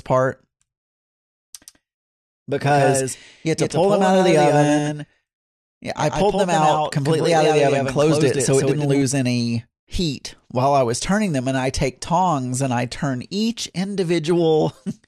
part because you had to pull them out of the oven. I pulled them out completely out of the oven, closed it so it didn't lose any heat while I was turning them. And I take tongs and I turn each individual,